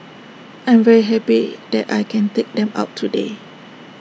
I'm very happy that I can take them out today